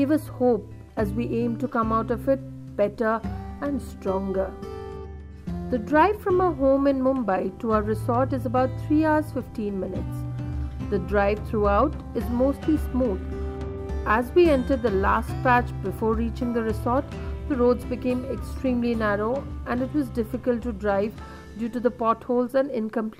gave us hope as we aim to come out of it better and stronger. The drive from our home in Mumbai to our resort is about 3 hours 15 minutes. The drive throughout is mostly smooth. As we entered the last patch before reaching the resort, the roads became extremely narrow and it was difficult to drive due to the potholes and incomplete